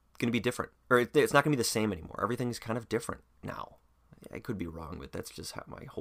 going to be different, or it's not going to be the same anymore. Everything's kind of different now. I could be wrong, but that's just how my